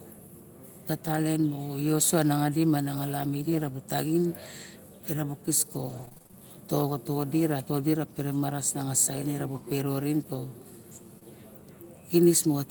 tatalien mo iyoso nangadi mana nangala taxin ireba kis ka toxo todi pere maras a saen mo vereorin kinis mo